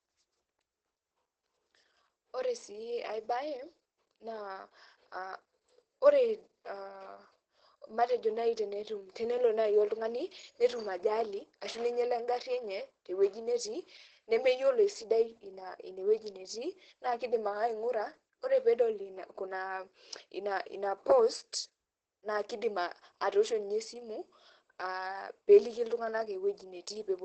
Ore si ai bae, naa ore matejo nai tenetum tenelo nai oltung'ani, netum ajali, ashu neinyala egarri enye tewueji netii, nemeyiolo esidai inewueji netii, na kidim ake aing'ura, ore pedol ina post, na kidim atosho nye esimu, piliki iltung'anak ewueji netii